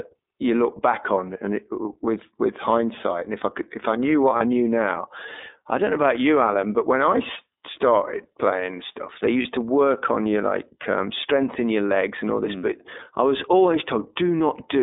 you look back on and it, with with hindsight, and if I could, if I knew what I knew now, I don't know about you, Alan, but when I started playing stuff, they used to work on you like um, strengthen your legs and all this. Mm. But I was always told, do not